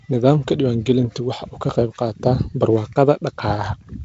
Nidaamka diwaangelintu waxa uu ka qayb qaataa barwaaqada dhaqaalaha.